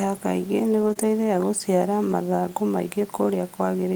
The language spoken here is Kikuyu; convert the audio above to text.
kaingĩ nĩgũteithagia gũciara mathangũ maingĩ kũrĩa kwagĩrĩire